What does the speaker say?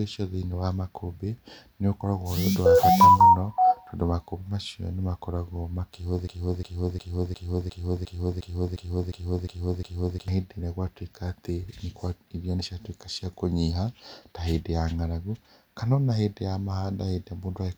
icio thĩinĩ wa makũmbĩ, nĩ ũkoragwo ũrĩ ũndũ wa bata mũno tondũ makũmbĩ macio nĩ makoragwo makĩhũthĩka hĩndĩ ĩrĩa gwatuĩka atĩ irio nĩ ciatuĩka cia kũnyiha ta hĩndĩ ya ng'aragu kana ona hĩndĩ ya mahanda hĩndĩ mũndũ